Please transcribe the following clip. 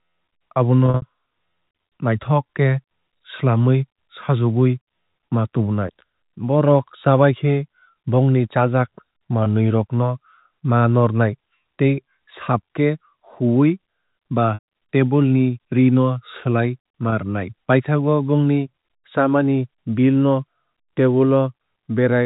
abono naithok khe swlamwui sajagwui ma tubunai. Bohrok chabaikhai bongni chajak manwui rok no ma nornai tei saaf khe huwui ba table ni ree no swlai ma rwnai. Paithago bongni chamani bill no table o berai